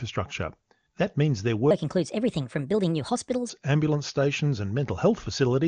infrastructure. That means their work includes everything from building new hospitals, ambulance stations, and mental health facilities